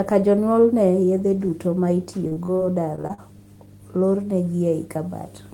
Nyaka jonyuol nee ni yedhe duto ma itiyo godo dala olornegi ei kabat.